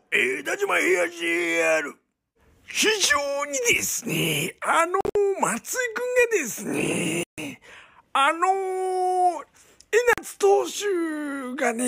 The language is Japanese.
田島東 a る。非常にですね、あの、松井くんがですね、あの、江夏投手が